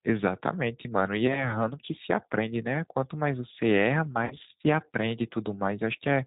Exatamente, mano. E errando que se aprende, né? Quanto mais você erra, mais se aprende e tudo mais. Acho que é